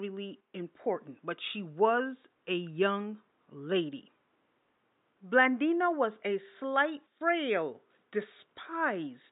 really important, but she was a young lady. Blandina was a slight, frail, despised